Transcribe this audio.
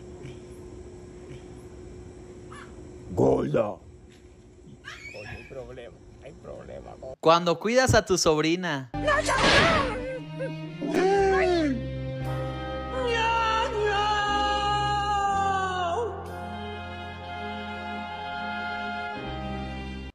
Gorda. Oye, hay problema, hay problema. Cuando cuidas a tu sobrina. no.